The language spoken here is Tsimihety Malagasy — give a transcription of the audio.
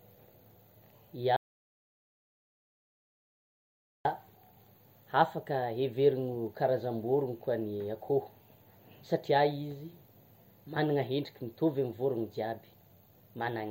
Ia! Hafaka heverina ho karazam-borona koa ny akôho satria izy, manana hendrika mitôvy vôrona jiaby, manana